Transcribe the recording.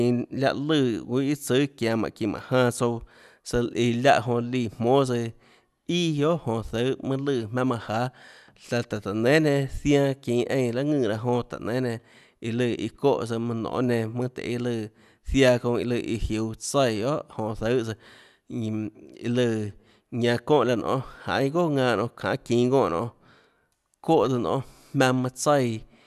çinå láhã lùã juøå iâ tsùâ çianå mánhå çinå mánhå janã tsouã søã láhã jonã líã jmónâ tsøã ià guiohà jonå zøê mønâ lùã jmaønâ manã jáâ laã tùhå tùhå táå nénâ nenã zianã çinå eínã laâ ðùnã láhå jonã táhå nénâ nenã iã lùã iã çóhã tsøã manã nonê nenã mønâ tøhê lùã ziaã çounã iã lùã iã jiuå tsaíã guiohà jonã zøê tsøã ñinã iã lùã ñanã çónhã laã nonê jainê iâ goà ðanã çinå gonè nonê çóhã tsøã nonê jmaønã manã tsaíã